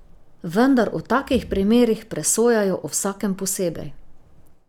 Vendar o takih primerih presojajo o vsakem posebej.